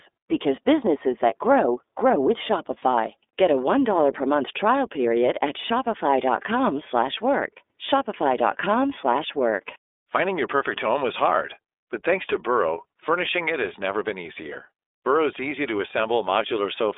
because businesses that grow grow with Shopify. Get a $1 per month trial period at shopify.com/work. shopify.com/work. Finding your perfect home was hard, but thanks to Burrow, furnishing it has never been easier. Burrow's easy-to-assemble modular